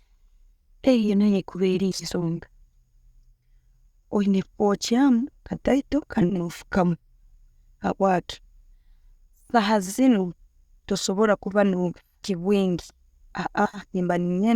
eyo nayo ekuba eli nsonga, oyina kwokyamu, kataito kandi no fukamu habwaki, saaha zinu tosobora kuba nobufuuki bwingi nemba nenyenda